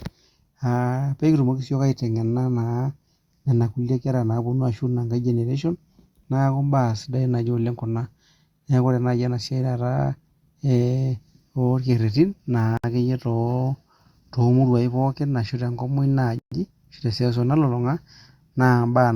naa pee kitumoki siyiok aiteng'ena naa nena kuliek kera naaponu ashu ina nkae generation, neeku imbaa sidain ake oleng' kuna. Neeku ore nai ena siai taata ee orkererin naara akeyie too too muruain pookin ashu tenkop muuj naaji te seuseu nalulung'a naa mbaa